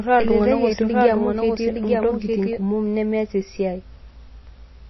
Elelek eiturra iltung'anak osiligi amu ketii ntokiting' kumok nemeas esiai.